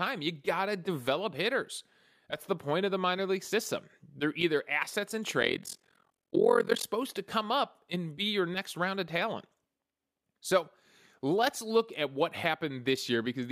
time. You got to develop hitters. That's the point of the minor league system. They're either assets and trades or they're supposed to come up and be your next round of talent. So let's look at what happened this year because